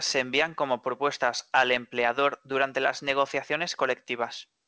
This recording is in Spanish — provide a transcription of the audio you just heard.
se envían como propuestas al empleador durante las negociaciones colectivas.